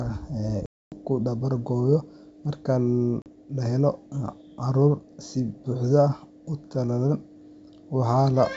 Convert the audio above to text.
ka dabar go’o. Marka la helo carruur si buuxda u tallaalan,